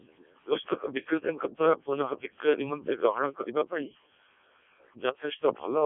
ପୁସ୍ତକ ବିକ୍ରେତାଙ୍କ ଦ୍ୱାରା ପୁନଃବିକ୍ରୟ ନିମନ୍ତେ ଗ୍ରହଣ କରିବାପାଇଁ ଯଥେଷ୍ଟ ଭଲ